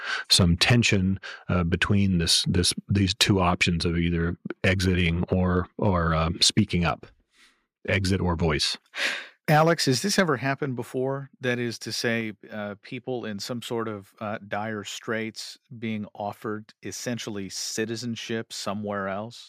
some tension uh, between this this these two options of either exiting or or um, speaking up, exit or voice. Alex, has this ever happened before? That is to say, uh, people in some sort of uh, dire straits being offered essentially citizenship somewhere else?